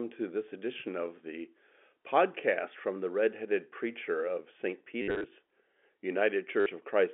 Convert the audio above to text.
to this edition of the podcast from the Redheaded Preacher of St. Peter's United Church of Christ